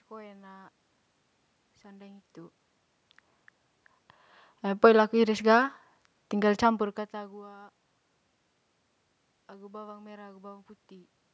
cekoen saung daeng hitu eme poli laku iris ga tingal campur kat agu agu bawang mera agu bawang puti